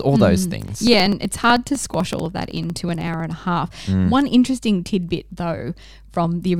all mm. those things. Yeah, and it's hard to squash all of that into an hour and a half. Mm. One interesting tidbit, though, from the